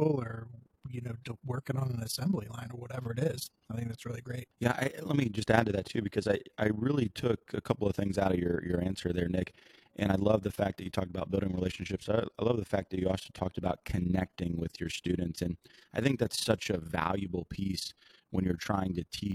or you know, working on an assembly line or whatever it is. I think that's really great. Yeah. I, let me just add to that too, because I, I really took a couple of things out of your, your answer there, Nick. And I love the fact that you talked about building relationships. I, I love the fact that you also talked about connecting with your students. And I think that's such a valuable piece when you're trying to teach